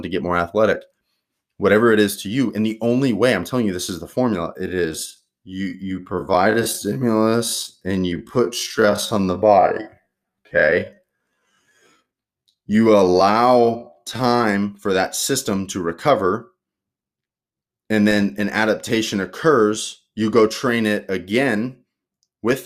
to get more athletic. Whatever it is to you. And the only way, I'm telling you, this is the formula. It is you you provide a stimulus and you put stress on the body. Okay. You allow time for that system to recover. And then an adaptation occurs. You go train it again with